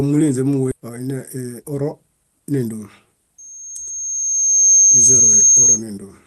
ínźeġamulinźe múġueḃe ee- ene oro néndon, ízeruhe oro néndon.